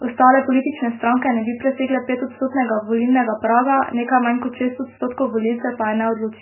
Ostale politične stranke ne bi presegle petodstotnega volilnega praga, nekaj manj kot šest odstotkov volivcev pa je neodločnih.